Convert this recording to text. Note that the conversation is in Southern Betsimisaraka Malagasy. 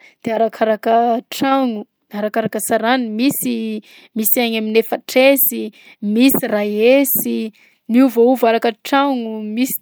de arakaraka tragno, arakaraka hasarany, misy misy agny amin'ny efatra hesy, misy ray hesy, miovaova araka tragno, misy